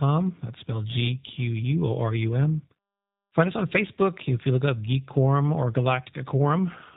That's spelled G Q U O R U M. Find us on Facebook. If you look up Geek Quorum or Galactica Quorum,